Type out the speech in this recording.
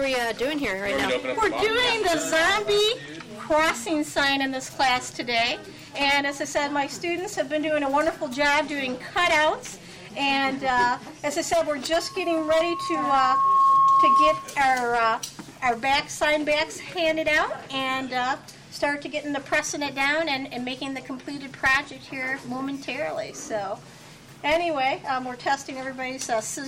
we uh, doing here right now? We're doing the zombie crossing sign in this class today. And as I said, my students have been doing a wonderful job doing cutouts. And uh, as I said, we're just getting ready to, uh, to get our our back sign backs handed out and uh, start to getting the pressing it down and, and making the completed project here momentarily. So anyway, um, we're testing everybody's uh, scissor